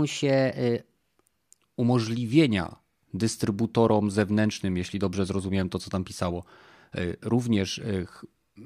się umożliwienia dystrybutorom zewnętrznym, jeśli dobrze zrozumiałem to, co tam pisało, e, również e,